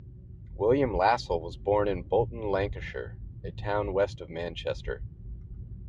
William Lassell was born in Bolton, Lancashire, a town west of Manchester.